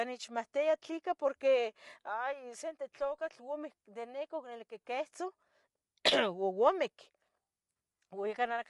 nechmohtia tleca, porque hay sente tlucatl imic de necah ocnelquequehtzuh ua omic, ua ica neh